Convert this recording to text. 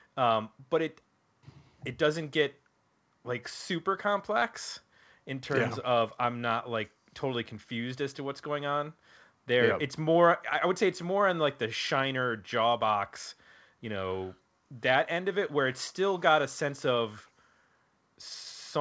um, but it it doesn't get like super complex in terms yeah. of I'm not like totally confused as to what's going on. There, yeah. it's more. I would say it's more on like the Shiner Jawbox, you know, that end of it where it's still got a sense of song.